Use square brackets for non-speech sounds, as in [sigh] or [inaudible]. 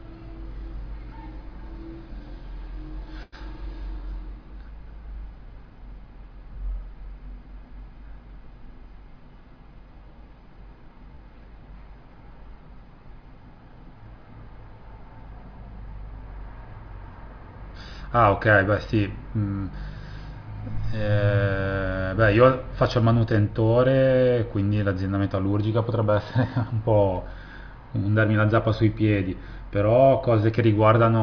Ah, ok, beh, sì. mm. Eh, beh, io faccio il manutentore, quindi l'azienda metallurgica potrebbe essere [laughs] un po' un darmi la zappa sui piedi, però cose che riguardano